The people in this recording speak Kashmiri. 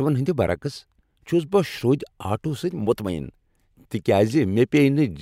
آٹوہن ہندِ برعکس ، چُھس بہٕ شروٚدۍ آٹوہو سٕتۍ مطمعن تكیازِ مےٚ پییہِ نہٕ